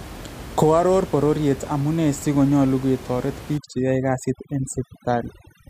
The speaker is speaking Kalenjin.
Koaroor bororyeet amunei si konyolu ketoret pik cheyae kasit en Sipitali